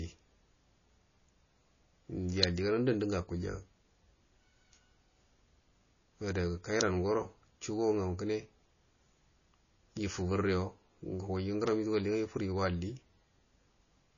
di alligan ngunda ngu akulya adaga kairan goro chugo ngamu ngu kine ifuburyo ugu hugaiju ngurumju wuli ifuryoyugə alli